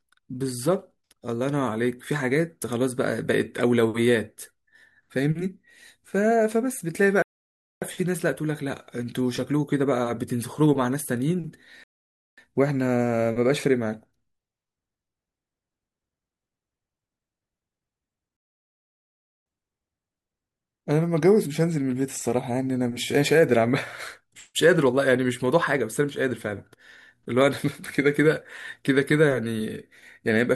بالظبط الله ينور عليك في حاجات خلاص بقى بقت اولويات فاهمني ف... فبس بتلاقي بقى في ناس لا تقول لك لا انتوا شكلكم كده بقى بتخرجوا مع ناس تانيين واحنا ما بقاش فارق معانا انا لما اتجوز مش هنزل من البيت الصراحه يعني انا مش مش قادر عم مش قادر والله يعني مش موضوع حاجه بس انا مش قادر فعلا اللي هو انا كده كده كده كده يعني يعني هيبقى